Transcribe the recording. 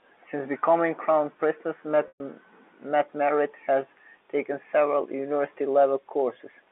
Since becoming Crown Princess, Mette-Marit has taken several university level courses.